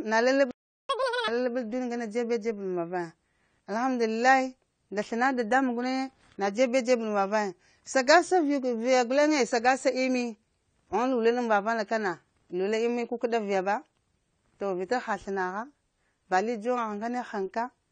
na laləɓal duniya ŋgane, na laləɓəl duniya ŋgane na dzebe-dzebel muŋ va vaya alhamdulillahi nda sləna dadamuŋ lillahi nda sləna dadamuŋ guleŋe na dzebe-dzebeɗ muŋ va vaya. Sagassa viya guleŋe sagasa imi pghən guleŋe muŋ va vana kana lula imi kukəɗa viya ba. To vita ha sləna ha, va li dzoŋa ŋgane həŋka